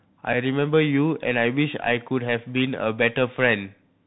I remember you and I wish I could have been a better friend